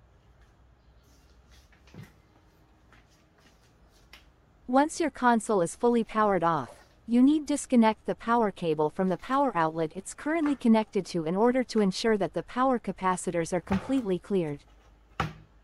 Once your console is fully powered off, you need disconnect the power cable from the power outlet it's currently connected to in order to ensure that the power capacitors are completely cleared.